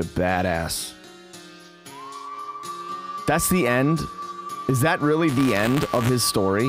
badass. That's the end? Is that really the end of his story?